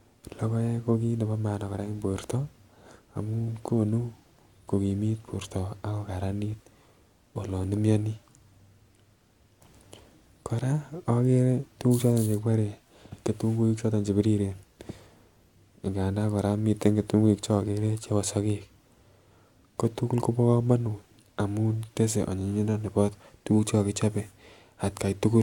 lokoek ko kit nebo maana Koraa en borto amun konu kokimit borto ak kokaranit olon imionii. Koraa okere tukuk choton kibore ketunguik che biriren nganda minten kitumguik cheokere choton chebo sokek ko tukul Kobo komonut amun tese onyinyindo nebo tukuk chekokichobe atgai tukul